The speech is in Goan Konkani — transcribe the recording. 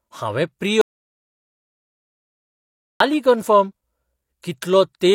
हांवें प्री जाली कन्फर्म. कितलो